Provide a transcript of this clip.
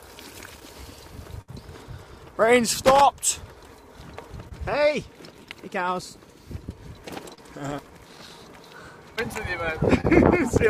Rain stopped. Hey, hey cows. Prince with you, man. See you